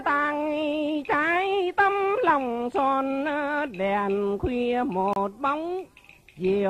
tang trái tấm lòng son đèn khuya một bóng